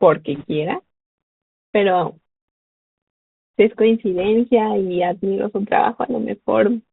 porque quiera, pero si es coincidencia y admiro su trabajo, a lo mejor